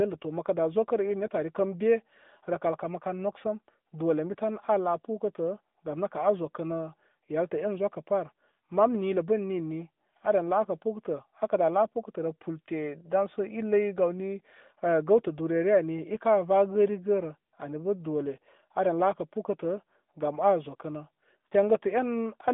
to məkən da zokərə irin netari kən be rəl kə kamə kan noksəm dole ən bi tan a la pukətə gamnəkə a zokənə yeltə en zokəpa ar mam mlə bə ən ninni aren lavə pukətə akə da la pukətərə pulte daŋsə i ləy gawni gəwtə dure re ani ika va gərigərə anibə dole aren lakə pukətə gam a zokənə tengətə en